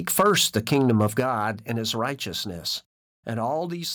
first the kingdom of God and his righteousness, and all these